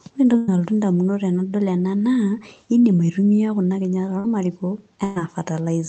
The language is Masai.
Ore entoki nalotu ndamunot tenadol ena naa indim aitumia nkinyat ormariko enaa fertilizer